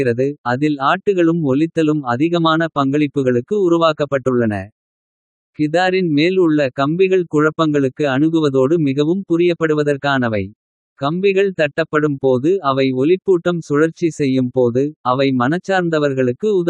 அதில் ஆட்டுகளும் ஒலித்தலும் அதிகமான. பங்களிப்புகளுக்கு உருவாக்கப்பட்டுள்ளன. கிதாரின் மேல் உள்ள கம்பிகள் குழப்பங்களுக்கு. அணுகுவதோடு மிகவும் புரியப்படுவதற்கானவை. கம்பிகள் தட்டப்படும் போது அவை ஒலிப்பூட்டம் சுழற்சி. செய்யும் போது அவை மனச்சார்ந்தவர்களுக்கு